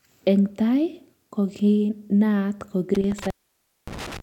Eng tai kokinaat ko